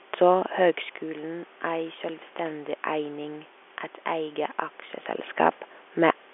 altså høgskulen ei sjølvstendig eining, eit eige aksjeselskap med